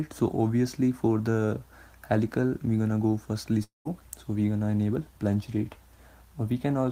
so obviously for the helical we're gonna go firstly slow so we're gonna enable plunge rate we can also